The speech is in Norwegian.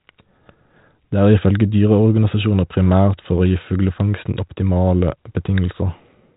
Det er ifølge dyreorganisasjoner primært for å gi fuglefangsten optimale betingelser.